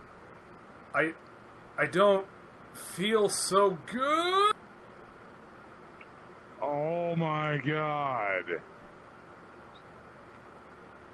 I I don't feel so good. Oh my god.